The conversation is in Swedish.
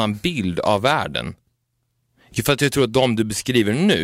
bild av världen. För att jag tror att de du beskriver nu,